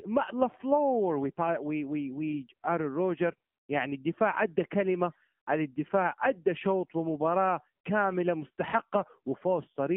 ما فلور وي وي وي ارون روجر يعني الدفاع ادى كلمه الدفاع ادى شوط ومباراه كامله مستحقه وفوز صريح